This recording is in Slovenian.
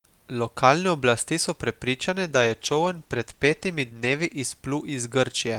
Lokalne oblasti so prepričane, da je čoln pred petimi dnevi izplul iz Grčije.